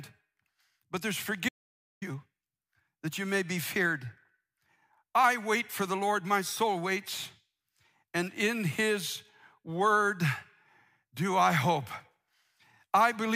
But there's forgiveness you that you may be feared. I wait for the Lord, my soul waits, and in his word do I hope. I